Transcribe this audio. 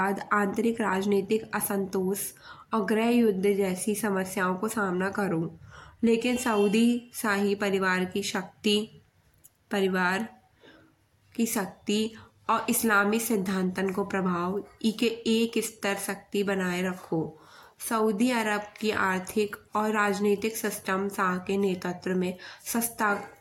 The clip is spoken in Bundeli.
आंतरिक राजनीतिक असंतोष और गृहयुद्ध जैसी समस्याओं को सामना करो। लेकिन सऊदी शाही परिवार की शक्ति और इस्लामी सिद्धांतन को प्रभाव एके एक स्थायित्व बनाये राखो। सऊदी अरब की आर्थिक और राजनीतिक के नेतृत्व में सत्ता